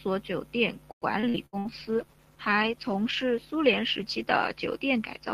锁酒店管理公司还从事苏联时期的酒店改造